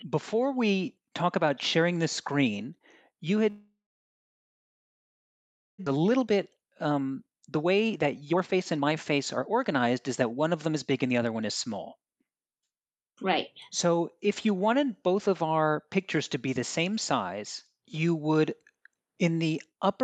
before we talk about sharing the screen, you had a little bit um, the way that your face and my face are organized is that one of them is big and the other one is small. Right. So if you wanted both of our pictures to be the same size, you would, in the